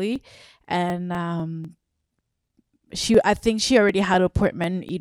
belly and um she i think she already had an appointment either